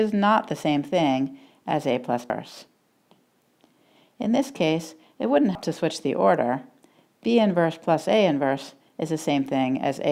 is not the same thing as a plus inverse. In this case, it wouldn't help to switch the order. b inverse plus a inverse is the same thing as a